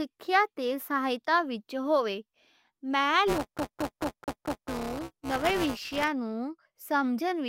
ایتیزائے تاغی دے لوکاں نوں نویں وشیانوں سمجھن